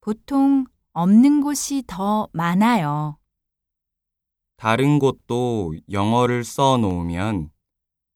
보통 없는 곳이 더 많아요. 다른 곳도 영어를 써 놓으면